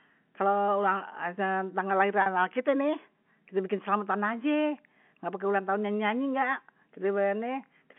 Kalau ulang tanggal lahir anak kite nih, kite bikin selamatan aje. Nggak pakai ulang tahun nyanyi-nyanyi nggak.